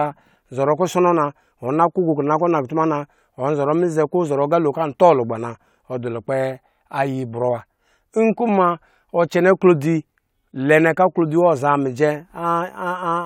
zɔrɔ kusɔnɔ na wɔna kuku kina kɔ ɔ na kutuma na ɔnzɔrɔ anizɛ kɔ ɔzɔrɔ aqa lo kɔ antɔ lugba na wɔ du lukpɛ ayibrɔ wa nkɔ mma ɔcɛnɛ aklodzi lɛ nɛ kɔ aklodzi wɔ azaa mijɛ a